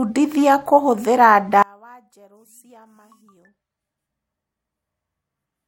kũhũthĩra ndawa njerũ cia mahiũ.